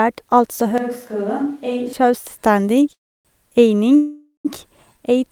vert altså høgskulen ei sjølvstendig eining, eit